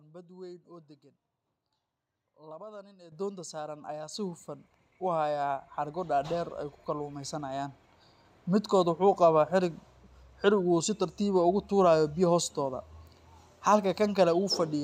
bad wayn oo deggan. Labada nin ee doonta saaran ayaa si hufan u haya xadhko dhaadheer oo ay ku kalluumeysanayaan. Midkood wuxuu qabo xadhig uu si tartiib ah ugu tuurayo biyo hoostooda, halka kan kale uu fadhiyo